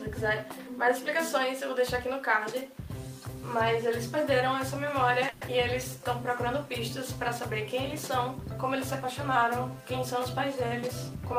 você quiser mais explicações eu vou deixar aqui no card mas eles perderam essa memória eles estão procurando pistas para saber quem eles são, como eles se apaixonaram, quem são os pais deles, como